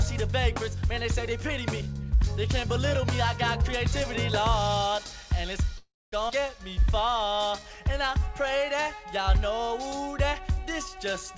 see the vagrants, man, they say they pity me. They can't belittle me, I got creativity, lost and it's gonna get me far. And I pray that y'all know that this just